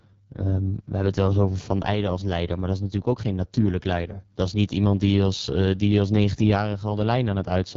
ehm, we hebben het wel eens over Van Eijden als leider, maar dat is natuurlijk ook geen natuurlijk leider. Dat is niet iemand die als, eh, die als 19-jarige al de lijn aan het uitzetten